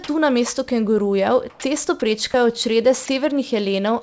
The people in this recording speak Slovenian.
tu namesto kengurujev cesto prečkajo črede severnih jelenov